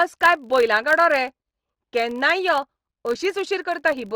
बस काय बैलां गाडो रे? केन्नाय यो, अशीच उशीर करता ही